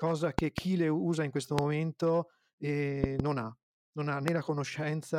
cosa che chi le usa in questo momento eh, non ha, non ha né la conoscenza